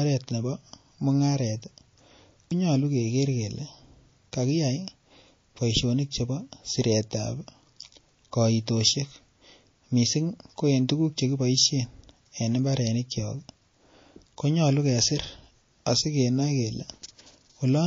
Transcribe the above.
oret nebo mungaret ko nyolu keger kele kakiyai boisionik chebo siretab kaitosyek mising ko en tuguk Che kiboisien en mbarenikyok ko nyolu kesir asi kenoe kele olon